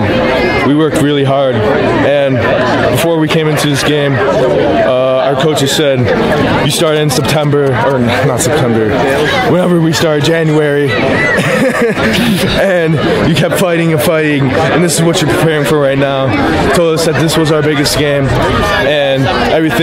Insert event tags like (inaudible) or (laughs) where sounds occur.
We worked really hard, and before we came into this game. Uh, our coaches said you start in September or not September, whenever we start January, (laughs) and you kept fighting and fighting, and this is what you're preparing for right now. Told us that this was our biggest game, and everything